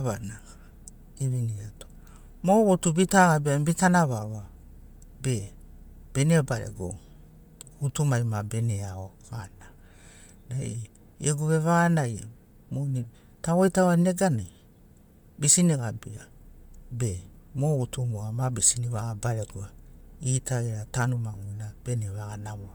asi ta tugamagiani moga murinai vau mamina tagabiani be dei gena dika